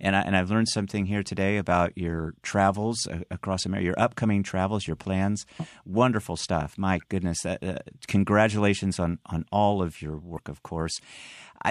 And I, and I've learned something here today about your travels uh, across America, your upcoming travels, your plans. Wonderful stuff. My goodness, uh, congratulations on on all of your work. Of course, I